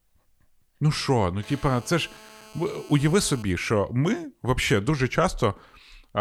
Ну що? Ну, типа, це ж уяви собі, що ми взагалі дуже часто